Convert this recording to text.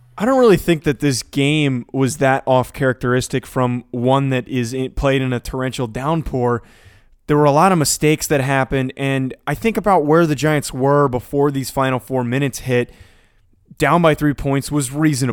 I don't really think that this game was that off characteristic from one that is in, played in a torrential downpour. There were a lot of mistakes that happened, and I think about where the Giants were before these final four minutes hit. Down by three points was reasonable.